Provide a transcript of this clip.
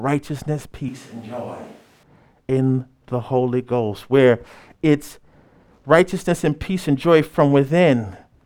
righteousness, peace, and joy in the Holy Ghost, where it's righteousness and peace and joy from within,